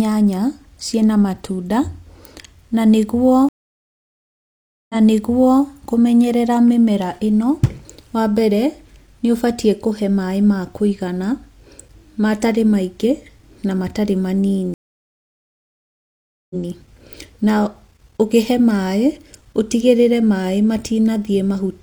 nyanya ciĩna matunda. Na nĩguo kũmenyerera mĩmera ĩno, nĩ ũbatiĩ kũhe maaĩ ma kũigana matarĩ maingĩ na matarĩ manini. Na ũkĩhe maaĩ ũtigĩrĩre maaĩ matinathiĩ